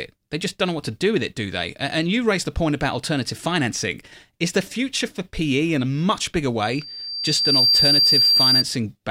it. They just don't know what to do with it, do they? And you raised the point about alternative financing. Is the future for PE in a much bigger way just an alternative financing